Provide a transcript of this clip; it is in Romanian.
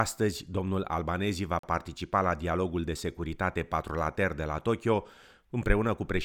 Astăzi, domnul Albanezi va participa la dialogul de securitate patrulater de la Tokyo, Împreună cu